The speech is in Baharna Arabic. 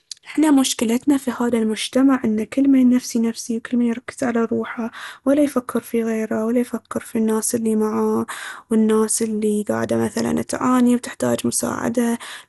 احنا مشكلتنا في هاذا المجتمع ان كل مين نفسي نفسي، وكل مين يركز على روحه ولا يفكر في غيره، ولا يفكر في الناس اللي معاه، والناس اللي قاعدة مثلاً تعاني وتحتاج مساعدة.